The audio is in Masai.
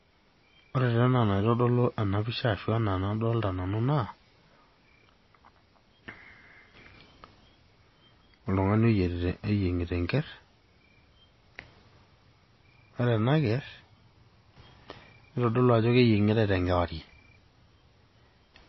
Ore taa enaa naitodolu ena picha ashu anaa enadolita nanu naa, oltung'ani oyierita oyieng'ita enker. Ore ena ker neitodolua ajo keying'itai te nkewarie.